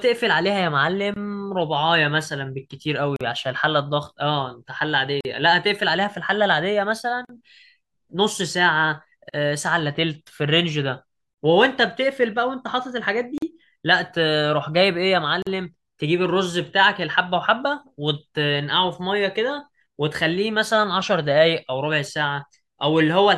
وتقفل عليها يا معلم ربعاية مثلا بالكتير قوي عشان الحلة الضغط اه انت حلة عادية لا هتقفل عليها في الحلة العادية مثلا نص ساعة آه، ساعة الا تلت في الرينج ده وانت بتقفل بقى وانت حاطط الحاجات دي لا تروح جايب ايه يا معلم تجيب الرز بتاعك الحبة وحبة وتنقعه في مية كده وتخليه مثلا عشر دقايق او ربع ساعة او اللي هو